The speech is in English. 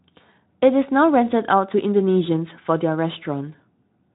it is now rented out to Indonesians for their restaurant